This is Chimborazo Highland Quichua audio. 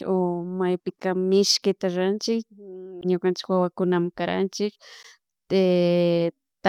o maypika mishkita ruranchik ñukanchik wawakunan karanchik de